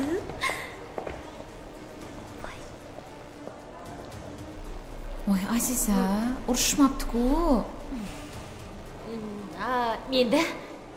aziza urushmabdiku mm, menda